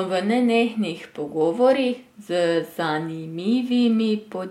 v nenehnih pogovorih z zanimivimi